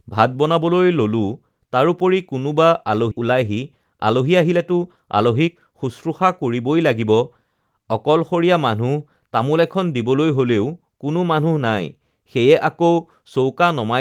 ভাত বনাবলৈ ল'লো তাৰোপৰি কোনোবা আলহি উলায়হি আলহি আহিলেতো আলহিক শুশ্ৰূষা কৰিবই লাগিব আকলশৰীয়া মানুহ তামোল এখন দিবলৈ হ'লেও কোনো মানুহ নাই সেয়ে আকৌ চৌকা নমাই